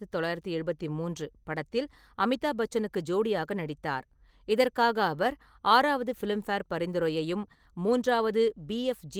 தொள்ளாயிரத்து எழுபத்தி மூன்று) படத்தில் அமிதாப் பச்சனுக்கு ஜோடியாக நடித்தார், இதற்காக அவர் ஆறாவது ஃபிலிம்ஃபேர் பரிந்துரையையும் மூன்றாவது பிஎஃப்ஜேஏ